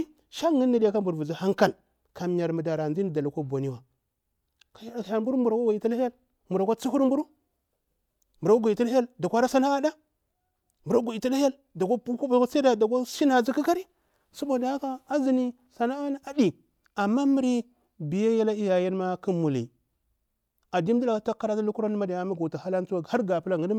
shang yinni kabur visu hankal kamya mu dara mzi daɗe ta lukwa boni, ka arburu mbura kwa tsuhur mbuni mburu akwa godita aka hyel mburu kwa hara sana'a ɗa mbura goƙita la hyel dakwa kwaba akwa tsida da ƙakari azi sana'a ni aɗi muri biyayya ala iyaye ƙa hara karanci amma